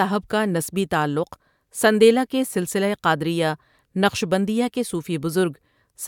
صاحب کا نسبی تعلق سندیلہ کے سلسلہ قادریہ نقشبندیہ کے صوفی بزرگ